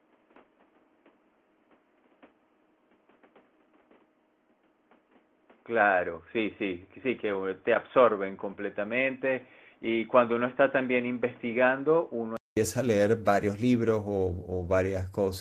Claro, sí, sí, que sí, que u- te absorben completamente y cuando uno está también investigando, uno empieza a leer varios libros o, o varias cosas